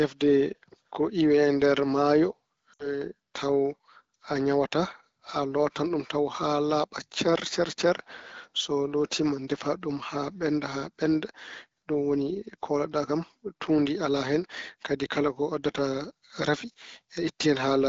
defde ko iwi e nder maayo taw a ñawaata, a lootan ɗum tawa haa laaɓa cer cer cer. So lootiima, ndefa ɗum haa ɓennda haa ɓennda. Ɗum woni kooloɗa kam tuundi alaa kadi kala ko addata rafi, a ittii hen haa